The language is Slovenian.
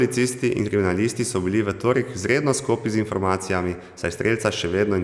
policisti in kriminalisti so bili v torek izredno skopi z informacijami, saj strelca še vedno